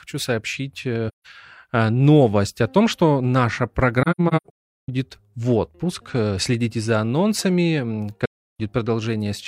хочу сообщить э, новость о том, что наша программа уходит в отпуск. Следите за анонсами. Когда будет продолжение, сейчас